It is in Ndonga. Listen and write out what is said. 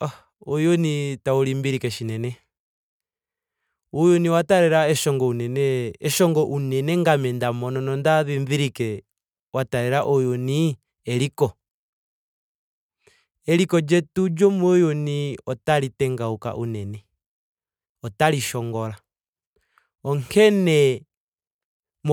oh uuyuni tawu liimbilike shinene. Uuyuni owa taalela eshongo unene eshongo unene ngame nda mono nonda dhidhilike lya taalela uuyuni eliko. Eliko lyetu lyomuuyuni otali tengauka unene. Otali shongola. Onkene